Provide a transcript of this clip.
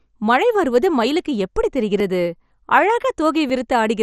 மழை வருவது மயிலுக்கு எப்படி தெரிகிறது... அழகா தோகை விரித்து